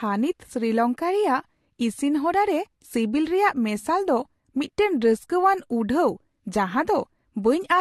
ᱛᱷᱟᱹᱱᱤᱛ ᱥᱨᱤᱞᱚᱝᱠᱟ ᱨᱮᱭᱟᱜ ᱤᱥᱤᱱ ᱦᱚᱨᱟ ᱨᱮ ᱥᱤᱵᱤᱞ ᱨᱮᱭᱟᱜ ᱢᱮᱥᱟᱞ ᱫᱚ ᱢᱤᱫᱴᱟᱝ ᱨᱟᱹᱥᱠᱟᱹᱣᱟᱱ ᱩᱰᱷᱟᱣ ᱡᱟᱦᱟᱸ ᱫᱚ ᱵᱟᱹᱧ